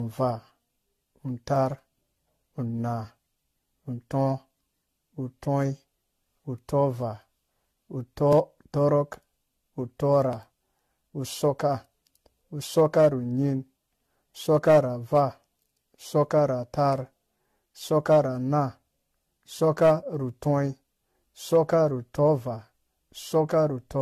uvaa, untarr, unaa, ntɔɔ, tɔi, tɔvaa, utɔrok, utɔrha, sɔkka, sɔkka ru nyin, sɔkka na vaa, sɔkka na tarr, sokka na naa, sɔkka ru tɔɔ, sokka ru tɔvaa, sɔkka ru